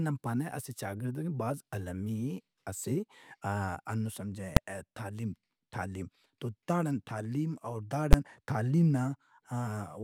نن پانہ اسہ چاگڑِد ئکہ المی اے اسہ ہندن سمجھہ تعلیم تعلیم۔ تو داڑان تعلیم اور داڑان تعلیم نا